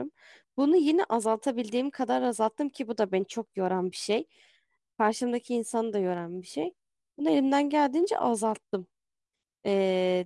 Bunu yine azaltabildiğim kadar azalttım ki bu da beni çok yoran bir şey. Karşımdaki insanı da yoran bir şey. Bunu elimden geldiğince azalttım. Ee,